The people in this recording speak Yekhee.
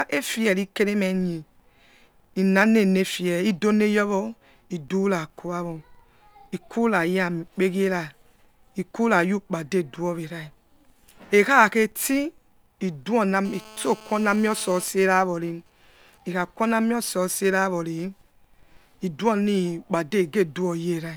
efierike remenye innane enefie idoneyowo idu raquawo ikurayama ikpegiera ikura yi ukpade duowera ekhakheti iduo name itso kuonameoseose rawore ikha kuoname osiose ra wore iduoniukpade igeduoyera